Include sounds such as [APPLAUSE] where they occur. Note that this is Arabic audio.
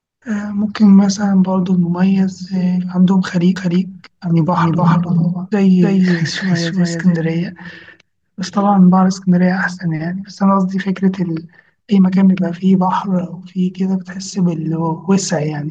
آه، ممكن مثلا برضو المميز آه، عندهم خليج يعني بحر طبعا زي [LAUGHS] شوية زي اسكندرية بس طبعا بحر اسكندرية أحسن يعني بس أنا قصدي فكرة ال... أي مكان بيبقى فيه بحر أو فيه كده بتحس بالوسع يعني